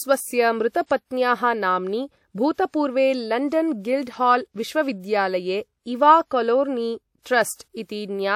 स्वस्य मृतपत्न्याः नाम्नि, भूतपूर्वे लण्डन् गिल्ड्हाल् विश्वविद्यालये इवा कोलोर्नी ट्रस्ट् इति